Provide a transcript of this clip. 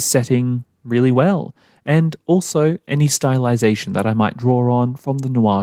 setting really well, and also any stylization that I might draw on from the noir